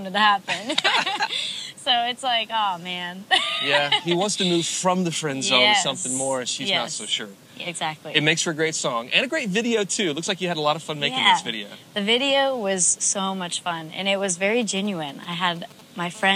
to happen. so it's like, oh man. yeah, he wants to move from the friend zone yes. to something more, and she's yes. not so sure. Exactly. It makes for a great song and a great video too. Looks like you had a lot of fun making yeah. this video. The video was so much fun and it was very genuine. I had my friends